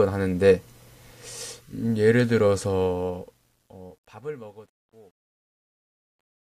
거나 하는데 음, 예를 들어서 어, 밥을 먹었고